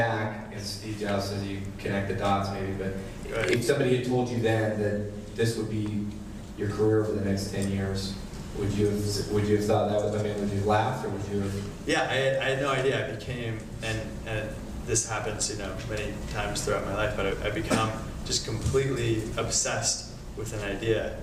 back, and Steve Jobs says you connect the dots maybe, but right. if somebody had told you then that this would be your career for the next ten years, would you have, would you have thought that was? I mean, would you have laughed or would you? Have... Yeah, I had, I had no idea. I became and and this happens, you know, many times throughout my life, but I, I become just completely obsessed with an idea,